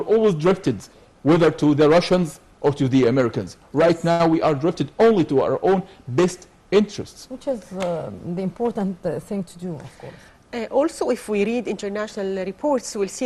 always drifted, whether to the Russians or to the Americans. Right yes. now, we are drifted only to our own best interests. Which is uh, the important uh, thing to do, of course. Uh, also, if we read international reports, we'll see